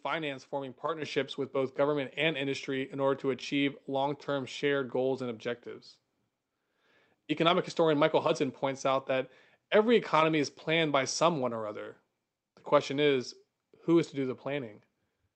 finance forming partnerships with both government and industry in order to achieve long term shared goals and objectives. Economic historian Michael Hudson points out that every economy is planned by someone or other. The question is, who is to do the planning?